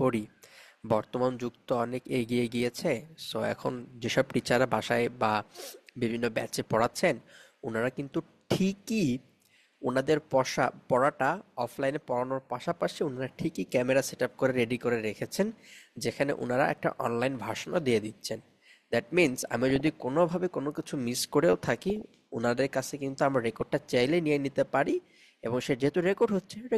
পড়ি, বর্তমান যুগ তো অনেক এগিয়ে গিয়েছে। সো এখন যেসব টিচাররা বাসায় বা বিভিন্ন ব্যাচে পড়াচ্ছেন, ওনারা কিন্তু ঠিকই ওনাদের পশা পড়াটা অফলাইনে পড়ানোর পাশাপাশি ওনারা ঠিকই ক্যামেরা সেট আপ করে রেডি করে রেখেছেন, যেখানে ওনারা একটা অনলাইন ভার্সনও দিয়ে দিচ্ছেন। দ্যাট মিন্স আমি যদি কোনোভাবে কোনো কিছু মিস করেও থাকি ওনাদের কাছে কিন্তু আমরা রেকর্ডটা চাইলে নিয়ে নিতে পারি এবং সে যেহেতু রেকর্ড হচ্ছে